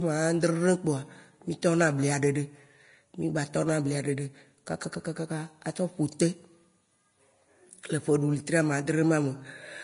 omãdrè koa, mi tɔna blia ɖeɖe. Mi gba tɔna blia ɖeɖe kakakakakaka a tsɔ ƒotè le ƒeɖu wétri amaadrɛ ma me.